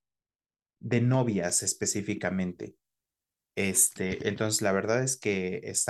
de novias específicamente. Este, entonces la verdad es que